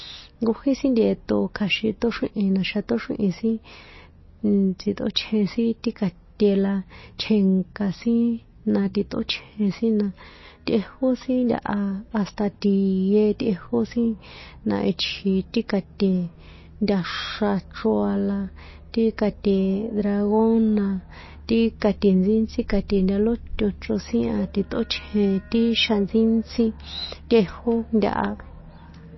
nkojín sin ntie̱ṭo kja̱xin ṭóxríhi̱n na̱xa̱ ṭóxríhi̱n sin tsi̱ṭꞌótjen sin ti ka̱te̱ la tjènka̱ sin, na ti̱ṭꞌótjen sin na tꞌejó sin ntaha, hasta tië tꞌejó sin na itji̱ ti ka̱te̱ ntaxra chro a la, ti ka̱te̱ ragón na, ti ka̱te̱ ntsíntsí ka̱te̱ ntalóto̱n chro sin a tꞌi̱ṭótjen ti xjan tsíntsí tꞌejó ntaha.